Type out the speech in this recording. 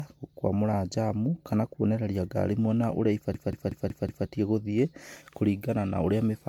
gũkũmwamũra njamũ, kana kuonereria ngari mwena ũria ibatiĩ gũthiĩ, kuringana na ũrĩa